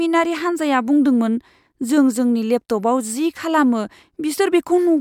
हान्जाया बुंदोंमोन जों जोंनि लेपटपआव जि खालामो बिसोर बेखौ